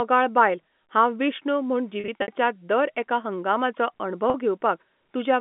मोगाळ बायल, हांव विष्णु म्हूण जिविताच्या दर एका हंगामाचो अणभव घेवपाक तुज्या